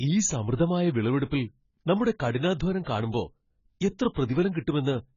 ഈ സമൃദ്ധമായ വിളവെടുപ്പിൽ നമ്മുടെ കഠിനാധ്വാനം കാണുമ്പോ എത്ര പ്രതിഫലം കിട്ടുമെന്ന്